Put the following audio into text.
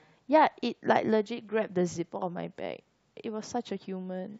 ya it like legit grab the zipper on my bag it was such a human